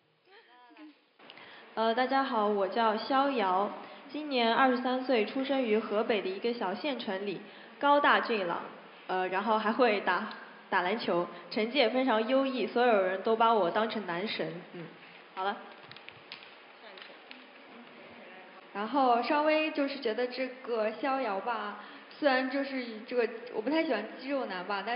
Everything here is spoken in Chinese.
呃，大家好，我叫逍遥，今年二十三岁，出生于河北的一个小县城里，高大俊朗，呃，然后还会打打篮球，成绩也非常优异，所有人都把我当成男神，嗯，好了。然后稍微就是觉得这个逍遥吧，虽然就是这个我不太喜欢肌肉男吧，但